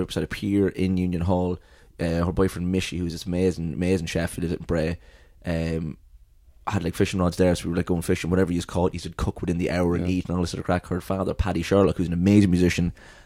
outside a pier in Union Hall. Uh, her boyfriend Mishy, who's this amazing, amazing chef who lives in Bray, um, had like fishing rods there, so we were like going fishing. Whatever he's caught, he would cook within the hour and yeah. eat and all this sort of crack. Her father, Paddy Sherlock, who's an amazing musician,